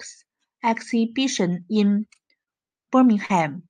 exhibition in Birmingham.